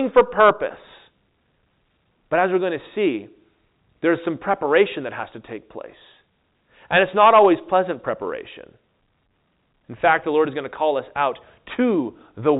for purpose. But as we're going to see, there's some preparation that has to take place. And it's not always pleasant preparation. In fact, the Lord is going to call us out to the